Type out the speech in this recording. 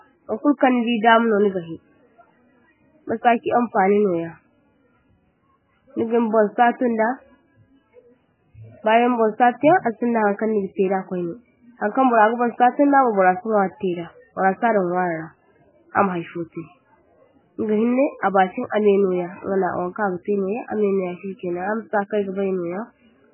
waŋkulu kaŋ nidi damano niga he masachi haŋfani noya. Nigin bon satunda, bayaŋ bon satuyaŋ asinda haŋkaŋ nigatai da kwaine, haŋkaŋ burraga bon satunda burra se nwari taida burra sa daŋdaŋ nwarira amma haifotai, ingahinnai a bakin amainoya ingano waŋkaŋ agatai noya amai noya shikainaŋ, amsa kaŋ aygabai noya